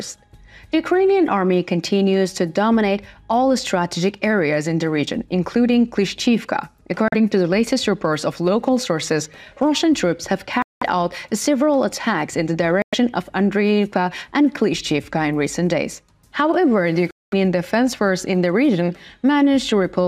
The Ukrainian army continues to dominate all strategic areas in the region, including Klishchivka. According to the latest reports of local sources, Russian troops have out several attacks in the direction of Andreevka and Klishchivka in recent days. However, the Ukrainian defense force in the region managed to repel